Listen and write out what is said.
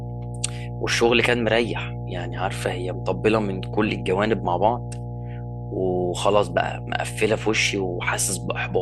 والشغل كان مريح يعني عارفه هي مطبله من كل الجوانب مع بعض وخلاص بقى مقفله في وشي وحاسس باحباط